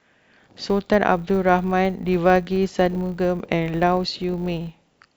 Sultan Abdul Rahman Devagi Sanmugam and Lau Siew Mei